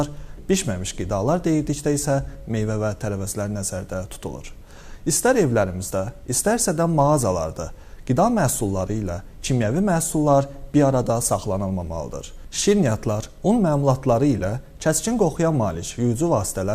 Bişməmiş qidalar deyirdikdə isə meyvə və tərəvəzlər nəzərdə tutulur. İstər evlərimizdə, istərsə də mağazalarda qida məhsulları ilə kimyəvi məhsullar bir arada saxlanılmamalıdır. Şirniyyatlar, un məmulatları ilə kəskin qoxuya malik yuyucu vasitələr